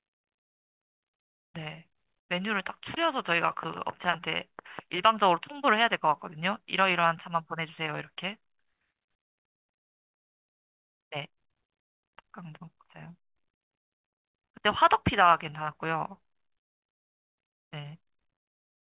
네 메뉴를 딱 추려서 저희가 그 업체한테 일방적으로 통보를 해야 될 것 같거든요. 이러이러한 차만 보내주세요 이렇게 네 닭강정 맞아요. 그때 화덕피자 괜찮았고요. 네